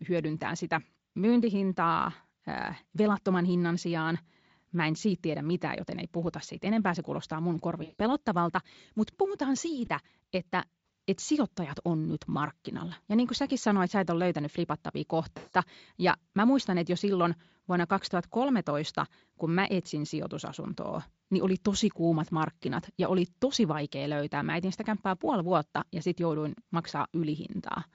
hyödyntää sitä myyntihintaa velattoman hinnan sijaan. Mä en siitä tiedä mitään, joten ei puhuta siitä enempää, se kuulostaa mun korviin pelottavalta, mutta puhutaan siitä, että että sijoittajat on nyt markkinalla. Ja niin kuin säkin sanoit, sä et ole löytänyt flipattavia kohteita. Ja mä muistan, että jo silloin vuonna 2013, kun mä etsin sijoitusasuntoa, niin oli tosi kuumat markkinat ja oli tosi vaikea löytää. Mä etin sitä kämppää puoli vuotta ja sitten jouduin maksaa ylihintaa.